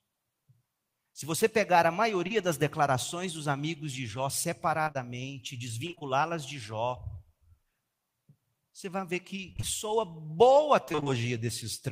Se você pegar a maioria das declarações dos amigos de Jó separadamente, desvinculá-las de Jó, você vai ver que, que soa boa a teologia desses